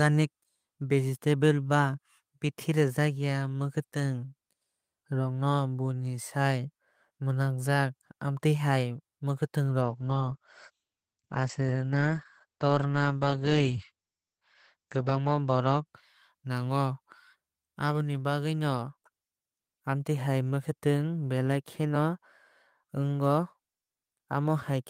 vegetables ba bithi rwjakya mwkhwuitwing rok buini sai mwnakjak. Amotui hai mwkhwitung rok no achairuna toruna bagwi kwbangma borok nango. Aboni bagwi no amtui hai mwkhwtung belai mwnago. Amo hai